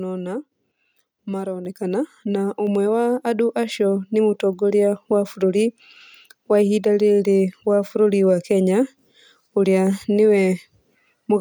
ũna maronekana. Na ũmwe wa andũ acio nĩ mũtongoria wa bũrũri wa ihinda rĩrĩ wa bũrũri wa Kenya ũrĩa nĩwe